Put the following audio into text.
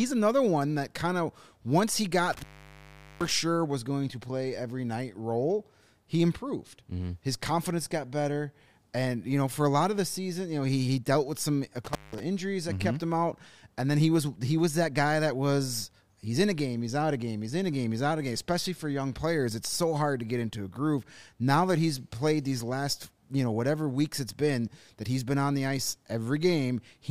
another one that kind of once he got sure was going to play every night role, he improved. Mm-hmm. His confidence got better. And you know, for a lot of the season, you know, he, he dealt with some a injuries that mm-hmm. kept him out, and then he was he was that guy that was he's in a game, he's out of game, he's in a game, he's out of game. Especially for young players, it's so hard to get into a groove. Now that he's played these last you know whatever weeks it's been that he's been on the ice every game. He